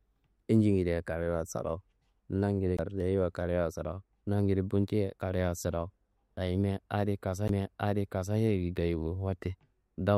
injingedea kalewowa sarawu, nangede artayeia kalewowa sarawu, nangede bunceia kalewowa sarawu. Ayimia adi kasaye kayi bo, wote